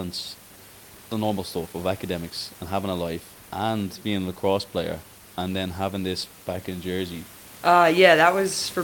balance the normal stuff of academics and having a life and being a lacrosse player and then having this back in Jersey? Uh, yeah, that was for